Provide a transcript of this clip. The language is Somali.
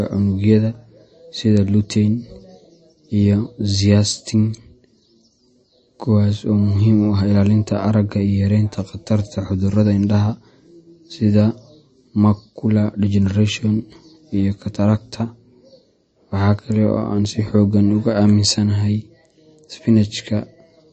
unugyada, sida [cs[lutein iyo zeaxanthin, kuwaas oo muhiim u ah ilaalinta aragga iyo yareynta khatarta cudurrada indhaha sida macular degeneration iyo katarakta. Wax kale oo aan si xooggan uga aaminsanahay spinachka